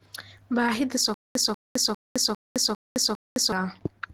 Baahida